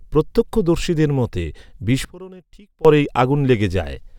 প্রত্যক্ষদর্শীদের মতে, বিস্ফোরণের ঠিক পরেই আগুন লেগে যায়।